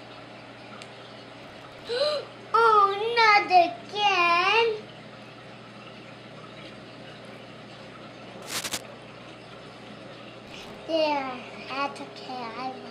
oh, not There, that's okay, I